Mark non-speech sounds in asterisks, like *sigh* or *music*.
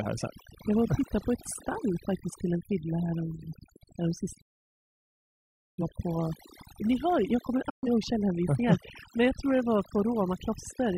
här sen. Jag var och tittade på ett stall faktiskt till en fiddla härom, härom sistens var på ni hör, jag kommer aldrig ihåg källhänvisningar, *laughs* men jag tror det var på Roma kloster